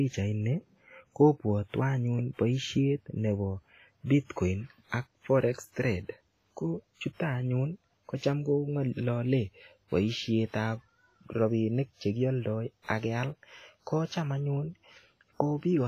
pichaini, kopwatwo anyun boisiet nebo Bitcoin ak Forex Trade. Ko chuto anyun kocham kou ngalale boisietab ropinik che kialdoi ak keal. Kocham anyun ko biik